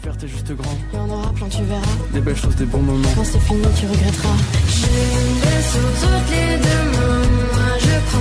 faire, t'es juste grand. Il y en aura plein, tu verras. Des belles choses, des bons moments. Quand c'est fini, tu regretteras. Je vais toutes les deux moi je